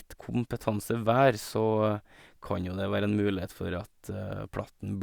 litt kompetanse hver, så kan jo det være en mulighet for at platten